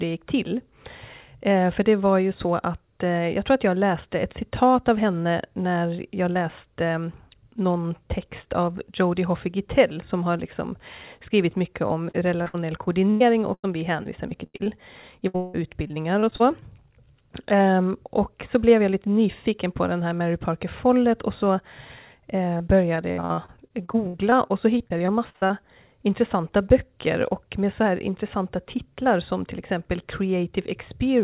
det gick till. Eh, för det var ju så att jag tror att jag läste ett citat av henne när jag läste någon text av Jodie hoffer Gittell som har liksom skrivit mycket om relationell koordinering och som vi hänvisar mycket till i våra utbildningar och så. Um, och så blev jag lite nyfiken på den här Mary Parker Follett och så uh, började jag googla och så hittade jag massa intressanta böcker och med så här intressanta titlar som till exempel Creative Experience.